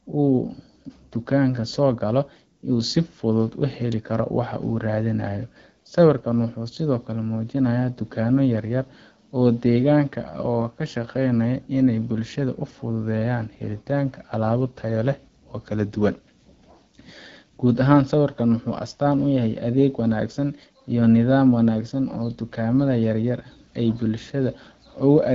uu dukaanka soo galo uu si fudud u helo waxa uu raadinayo. Sawirkan wuxuu sidoo kale muujinayaa dukaanno yar yar oo deegaanka ah oo ka shaqeynaya inay bulshada u fududeeyaan helitaanka alaab tayo leh oo kala duwan. Guud ahaan, sawirkaan wuxuu astaan u yahay adeeg wanaagsan iyo nidaam wanaagsan oo dukaamada yaryar ay bulshada ugu